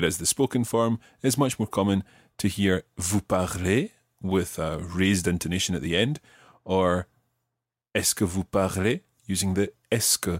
Whereas the spoken form is much more common to hear vous parlez with a raised intonation at the end, or est-ce que vous parlez using the est-ce que